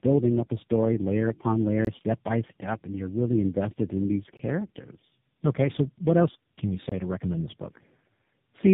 building up a story layer upon layer, step by step, and you're really invested in these characters. Okay, so what else can you say to recommend this book? Scene